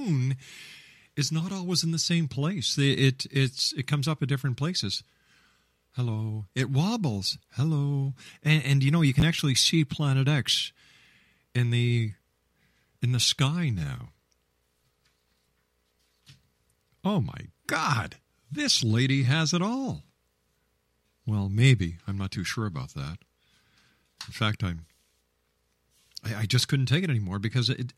moon is not always in the same place, it, it, it comes up at different places. Hello. It wobbles. Hello. And, and you know, you can actually see Planet X in the in the sky now. Oh my god. This lady has it all. Well, maybe. I'm not too sure about that. In fact, I'm. I, I just couldn't take it anymore because it,